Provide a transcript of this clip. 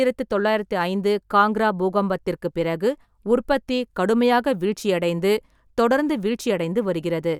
ஆயிரத்து தொள்ளாயிரத்து ஐந்து காங்க்ரா பூகம்பத்திற்குப் பிறகு உற்பத்தி கடுமையாக வீழ்ச்சியடைந்து தொடர்ந்து வீழ்ச்சியடைந்து வருகிறது.